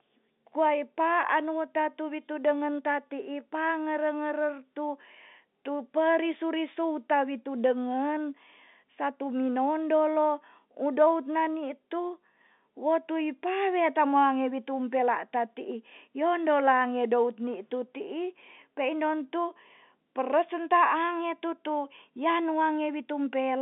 kuwai pa anu ta tuwi tudengen ta ti'i pangerer ngere tu tu perisu risu ta witu dengen satu minon dolo udout na ni tu wo tuyi pa we tamuange wi tum pela ta ti'i. yondo lange dout ni tu ti'i peindon tu peresentaang nge tutu yanuange witum pela